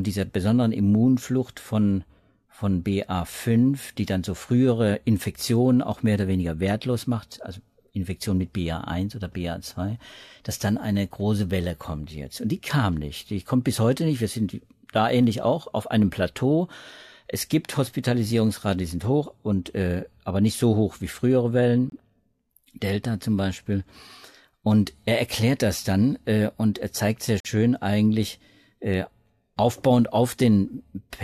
dieser besonderen Immunflucht von, von BA5, die dann so frühere Infektionen auch mehr oder weniger wertlos macht, also Infektion mit BA1 oder BA2, dass dann eine große Welle kommt jetzt. Und die kam nicht. Die kommt bis heute nicht. Wir sind da ähnlich auch auf einem Plateau. Es gibt Hospitalisierungsraten, die sind hoch und äh, aber nicht so hoch wie frühere Wellen. Delta zum Beispiel. Und er erklärt das dann äh, und er zeigt sehr schön eigentlich äh, aufbauend auf den